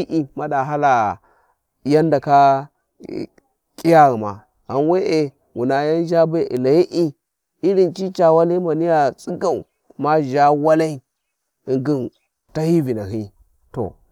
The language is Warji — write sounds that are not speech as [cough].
sirii mads hala yan ndaka kyaghuma ghan we`e wuna yan zha be ghi layic, Irin ci ca wali [noise] maniya tsigau ma zha walai ghingin tahyi vinahy, to